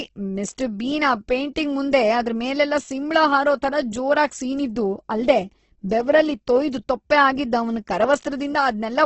mister Bean ಆ painting ಮುಂದೆ ಅದ್ರ ಮೇಲೆಲ್ಲ ಸಿಂಬ್ಳ ಹಾರೋ ಥರ ಜೋರಾಗಿ ಸೀನಿದ್ದೂ ಅಲ್ದೇ ಬೆವರಲ್ಲಿ ತೊಯ್ದು ತೊಪ್ಪೆ ಆಗಿದ್ದ ಅವ್ನ್ ಕರವಸ್ತ್ರದಿಂದ ಅದ್ನೆಲ್ಲ